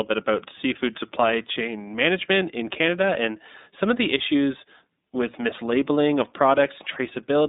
bit about seafood supply chain management in Canada and some of the issues with mislabeling of products, traceability